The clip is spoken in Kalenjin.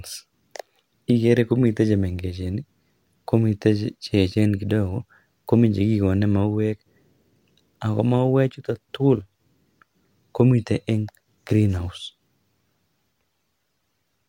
igere komi chemengechen komiten cheechen kidogo komi chikikonde mauek Ako mauek chuton tugul komiten en green house,